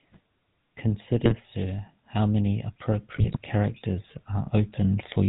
Consider, Sir, how many appropriate characters are open for